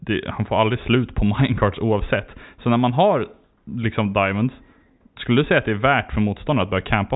det, han får aldrig slut på minecarts oavsett. Så när man har liksom diamonds, skulle du säga att det är värt för motståndaren att börja campa